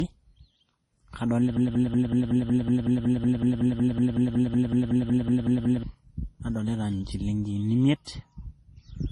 kadolita nadolita inchilingini imiet